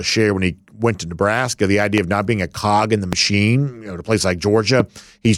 shared when he went to Nebraska. The idea of not being a cog in the machine. You know, at a place like Georgia, he's